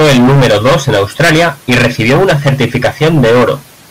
el número dos en Australia y recibió una certificación de oro.